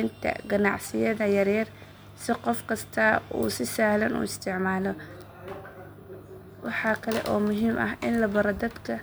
ganacsiyada yaryar si qof kastaa uu si sahlan u isticmaalo. Waxa kale oo muhiim ah in la baro dadka